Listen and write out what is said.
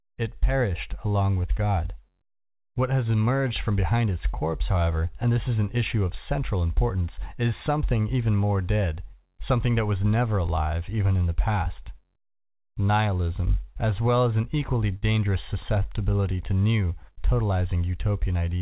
It perished along with God. What has emerged from behind its corpse, however, and this is an issue of central importance, is something even more dead, something that was never alive even in the past nihilism, as well as an equally dangerous susceptibility to new, totalizing utopian